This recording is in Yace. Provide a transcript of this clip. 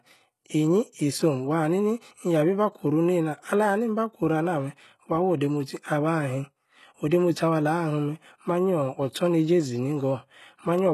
inyi-isom. wanni-inyabi bah-kwoh-ru neinaah alahani-mbah-kworana-meh. woh-dernotsi abahim odemotsi-ameh-alahim-meh. mah-nyor-otchor-neije si-ni-ingorh. mah-nyor